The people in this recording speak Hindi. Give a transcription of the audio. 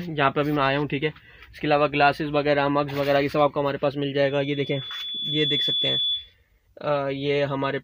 है जहाँ पे अभी मैं आया हूँ ठीक है इसके अलावा ग्लासेस वगैरह मग्स वगैरह ये सब आपको हमारे पास मिल जाएगा ये देखें ये देख सकते हैं आ, ये हमारे